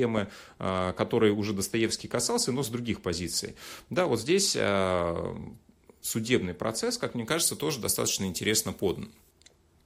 э, которые уже Достоевский касался, но с других позиций. Да, вот здесь э, судебный процесс, как мне кажется, тоже достаточно интересно подан.